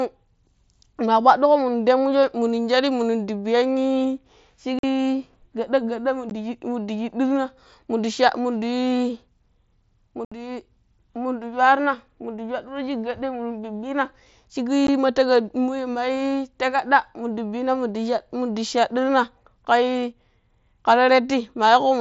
min maa kpaɗɗuɗo min temmanjo min ndi shaɗina minun di biyan shik ga̱ɗɗa-ga̱ɗɗa̱ mimun ndi shiɗɗirna̱ mun di shar mimun mumu ndi shwaarina mundi shudiro shik ga̱ɗɗa̱i min ndi biyina shik i-i ma ta̱ga̱r mai takaɗɗa minu ndi biyina minun ndi shardina, i ƙa teretti ma yiiƙo